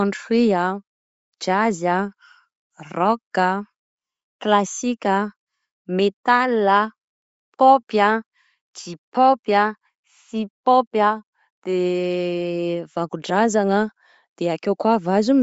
country a, jazz a, rock a, klasika a, metal a, pop a, jpop a, cpop a, de vakodrazana, de ake koa vazo